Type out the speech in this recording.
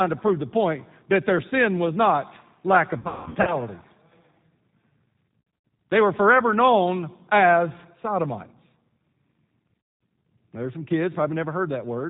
to prove the point that their sin was not lack of hospitality. They were forever known as sodomites. There's some kids probably never heard that word.